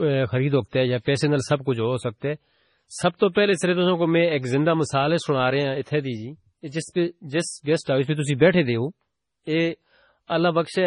خرید ہوکتے ہیں یا پیسہ نال سب کچھ ہو سکتے ہیں۔ سب تو پہلے اس طرح توں کو میں ایک زندہ مثال سنارہے ہیں اتھے دی جی۔ جس گیسٹ آویس پہ تسی بیٹھے دے ہو۔ اللہ بخشے